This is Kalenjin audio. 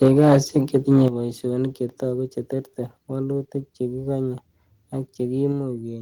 Pchei kasisiek chetinye boisionik chetogu che terter, woluutik che kikonye ak chekimuch